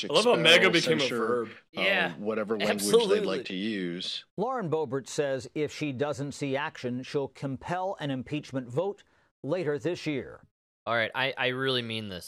Expel, I love how MAGA became censure, a verb. Uh, yeah, whatever language absolutely. they'd like to use. Lauren Boebert says if she doesn't see action, she'll compel an impeachment vote later this year. All right, I, I really mean this,